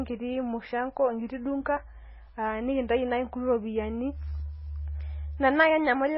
enkiti mushango ,enkiti dunga aa nikintaiki nai nkuti nopiyiani ,nna nai nyamali